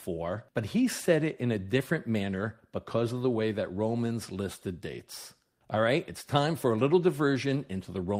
24, but he said it in a different manner because of the way that Romans listed dates. All right, it's time for a little diversion into the Roman